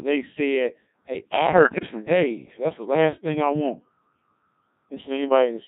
they said, hey, I heard this from Dave. That's the last thing I want. Is for anybody to